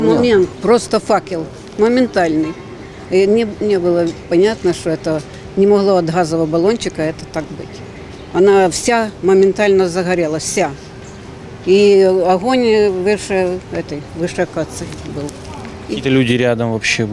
равнял. Момент, просто факел, моментальный. И не, не было понятно, что это не могло от газового баллончика это так быть. Она вся моментально загорелась, вся. И огонь выше этой, выше акации был. Какие-то люди рядом вообще